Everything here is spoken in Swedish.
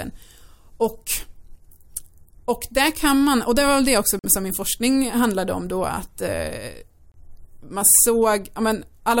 Och och där kan man, och det var väl det också som min forskning handlade om då att eh, man såg, ja, men, i alla